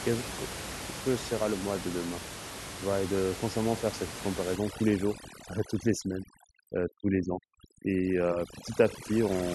Qu'est- co- Que, que sera le mois de demain? Tu vois, et de constamment faire cette comparaison tous les jours, toutes les semaines, euh, tous les ans. Et euh, petit à petit, on,